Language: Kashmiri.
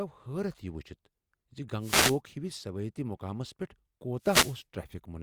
گوٚو حیرت یہ ؤچھتھ ز گنگٹوک ہوِس سیاحتی مقامس پٮ۪ٹھ کوتاہ اوس ٹریفک